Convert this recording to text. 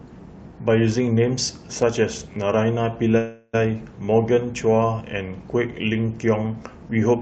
by using names such as Naraina Pillai Morgan Chua and Quek Ling Kiong we hope